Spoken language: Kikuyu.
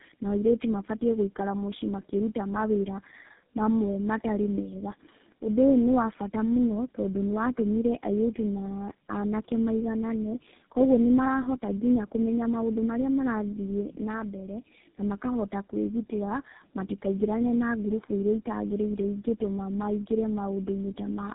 nao airĩtu mabatiĩ gũikaa mũciĩ makĩruta mawĩra mamwe matarĩ mega. Ũndũ ũyũ nĩ wa bata mũno, tondũ nĩwatũmire airĩtu na anake maiganane, kwoguo nĩmarahota nginya kũmenya maũndũ marĩa marathiĩ nambere na makahota kwĩgitĩra matikaingĩrane na ngurubu iria itagĩrĩire ingĩtũma maingĩre maũndũ-inĩ ta ma